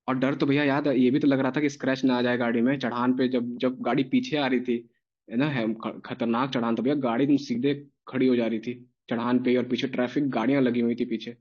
और डर तो भैया याद है ये भी तो लग रहा था कि स्क्रैच ना आ जाए गाड़ी में चढ़ान पे जब जब गाड़ी पीछे आ रही थी है ना है ख- खतरनाक चढ़ान था भैया गाड़ी एकदम सीधे खड़ी हो जा रही थी चढ़ान पे ही और पीछे ट्रैफिक गाड़ियां लगी हुई थी पीछे